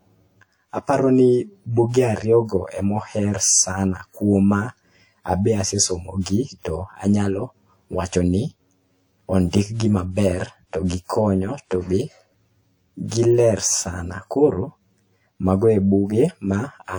aparo ni buge ariyo go ema oher sana. Kuoma, abe asesomo gi to anyalo wacho ni ondik gi maber, to gikonyo to be giler sana. Koro mago e buge ma an